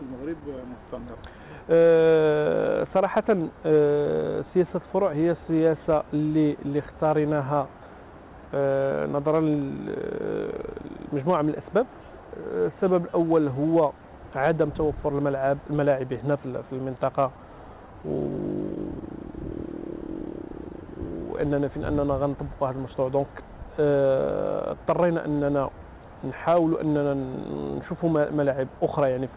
المغرب مستمرة؟ صراحة سياسة الفروع هي السياسة اللي اللي اختاريناها آه، نظرا آه، لمجموعه من الاسباب آه، السبب الاول هو عدم توفر الملعب الملاعب هنا في المنطقه و... واننا في اننا غنطبقوا هذا المشروع دونك اضطرينا اننا نحاولوا اننا نشوفوا ملاعب اخرى يعني في